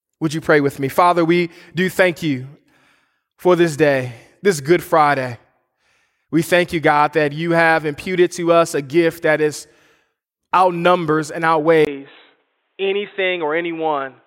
Would you pray with me? Father, we do thank you for this day this Good Friday. We thank you, God, that you have imputed to us a gift that is outnumbers and outweighs anything or anyone